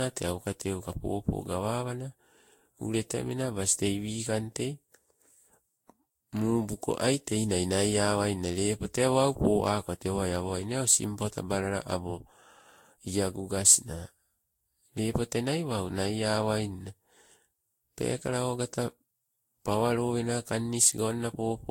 tee aukateuka popo gawawana, ule tee menabas tei wikang, tei mubuko ai teinai naiawainna lepo tee wau poaka tewo awo nee osimpo tabalala, awo iagugasna, lepo tenia wau nai awai nna, pekala ogata pawa lowena kannis gonna popo